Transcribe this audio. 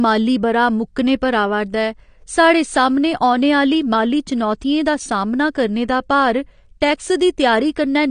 माली ब'रा मुक्कने पर आवा'रदा ऐ, साढ़े सामने औने आह्‌ली माली चुनौतियें दा सामना करने दा भार टैक्स दी त्यारी कन्नै